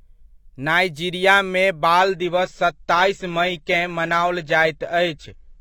नाइजीरियामे बाल दिवस सत्ताइस मइकेँ, मनाओल जाइत अछि।